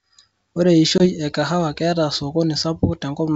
Ore eishoi e kahawa ketaa osokoni sapuk tenkop